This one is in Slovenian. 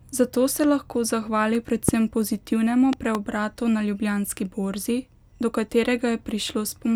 Za to se lahko zahvali predvsem pozitivnemu preobratu na Ljubljanski borzi, do katerega je prišlo